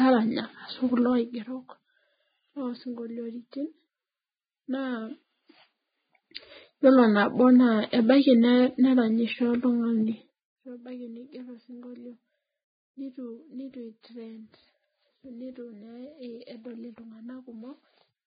ilaramatak ashu kulo aigerok osinkolioritin naa iyiolo nabo naa ebaiki neranyisho oltungani. ashu ebaiki niger osinkolio. neitu trend. neutu naa edol iltunganak kumok